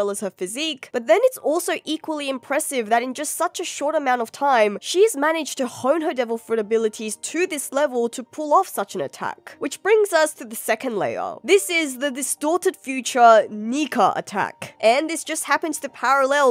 as her physique, but then it's also equally impressive that in just such a short amount of time, she's managed to hone her devil fruit abilities to this level to pull off such an attack. Which brings us to the second layer. This is the distorted future Nika attack. And this just happens to parallel